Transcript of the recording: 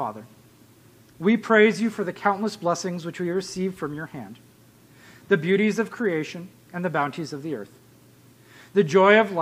Father, we praise you for the countless blessings which we receive from your hand, the beauties of creation and the bounties of the earth, the joy of